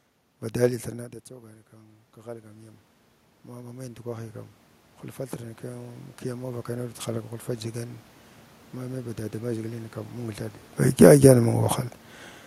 ma ɗahthirna da chaugan kin kighalgnmiyam ma mamai ndukwahi kam unlfu thirin kin kam kiyam mavakai tihala hulfu ndʒigan ma mai badada maʒhgilin kan mun thaɗ ba dyədyən mung wahal